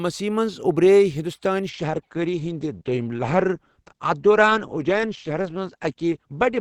مسیح منٛز اُبرَے ہندوستٲنی شَہر کٲری ہٕنٛدِ دوٚیِمہِ لَہرٕ تہٕ اَتھ دوران، اُجین شہرَس منٛز اَکہِ بٔڑِ